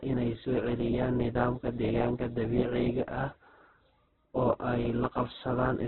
inay soo celiyaan nidaamka deegaanka dabiiciga ah oo ay la qabsadaan